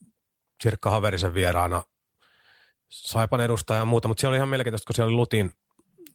Sirkka Haverisen vieraana Saipan edustaja ja muuta, mutta siellä oli ihan mielenkiintoista, kun siellä oli Lutin